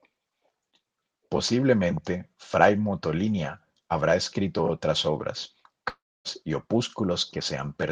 Posiblemente Fray Motolinía habrá escrito otras obras, cartas y opúsculos que se han